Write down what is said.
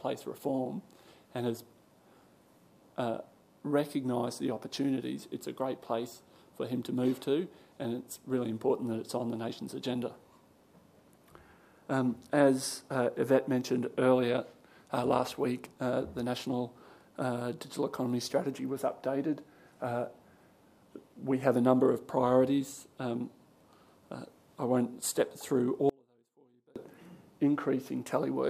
reform and has uh, recognised the opportunities. It's a great place for him to move to, and it's really important that it's on the nation's agenda. Um, as uh, Yvette mentioned earlier, uh, last week, uh, the National uh, digital economy strategy was updated. Uh, we have a number of priorities. Um, uh, I won't step through all but increasing telework